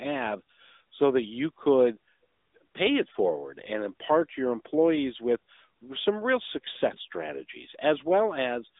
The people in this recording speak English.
have so that you could pay it forward and impart your employees with some real success strategies as well as